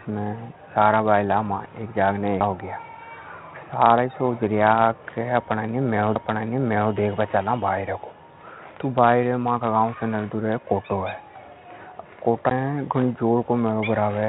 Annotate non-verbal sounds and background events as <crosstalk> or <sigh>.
में मा सारा भायला एक जाग ने होग्या। <noise> सारा ही सोचर्या क अपण मेलो देखबा चाला बाहरे को। तो माका गांव से नरी दूर कोटा है। कोटा में घणी जोर को मेलो भरावे।